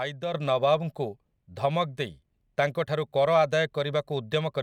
ହାଇଦର୍ ନୱାବ୍‌ଙ୍କୁ ଧମକ ଦେଇ ତାଙ୍କ ଠାରୁ କର ଆଦାୟ କରିବାକୁ ଉଦ୍ୟମ